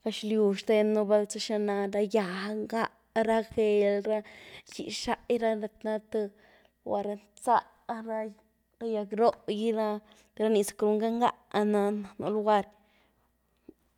gëxlyw xtennú, vál z axina nany, rá gýag ngá, rá géel rá, gýx-xáy ra ni ná thë lugar nzá ra gýag róh gy rá te rá ni zackruu, ngáh- ngáh nany, nú lugar